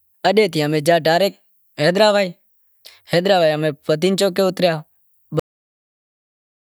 اڈے تھیں امیں ڈاریک حیدرآباد حیدرآباد میں اوتریا